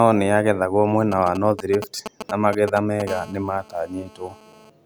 nĩyagethagwo mwena wa North Rift na magetha mega nĩmatanyĩtwo